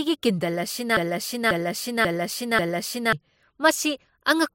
Kindle ꯑꯁꯤꯅ ꯃꯁꯤ ꯑꯉꯛꯄꯅꯤ!